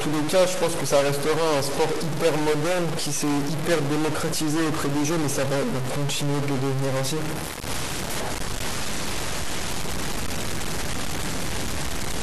tous les cas, je pense que ça restera un sport hyper moderne qui s'est hyper démocratisé auprès des jeunes et ça va euh, continuer de le devenir ainsi.